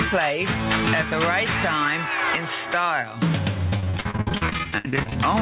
place at the right time in style. And it's